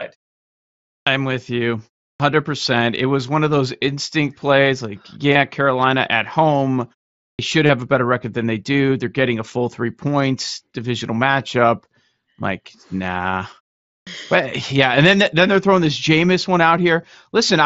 I'm with you 100%. It was one of those instinct plays like, yeah, Carolina at home. should have a better record than they do. They're getting a full three points, divisional matchup. I'm like, nah. But yeah, and then then they're throwing this Jameis one out here. Listen,